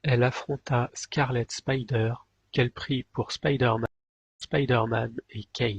Elle affronta Scarlet Spider, qu'elle prit pour Spider-Man, et Kaine.